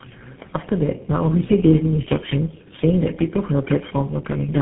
after that my officer gave me instructions saying that people from the platform were coming